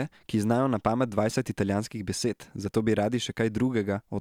ki znajo na pamet dvajset italijanskih besed, zato bi radi še kaj drugega